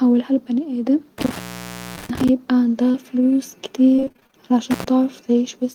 حولنا لبني ادم يبقي عندها فلوس كتير-عشان تعرف تعيش